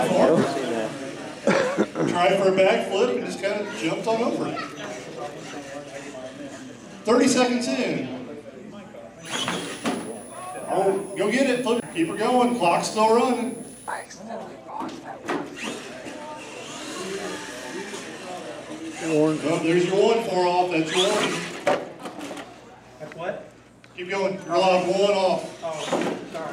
before. Seen that. Tried for a backflip and just kind of jumped on over it. 30 seconds in. Oh, go get it. Flip. Keep her going. Clock's still running. I accidentally paused that one. Oh, there's your one four off. That's one. That's what? Keep going. You're allowed one off. Oh, sorry.